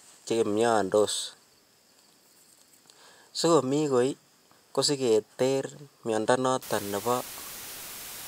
chemiondos, sikomii koi ko siketer miondo noton nebo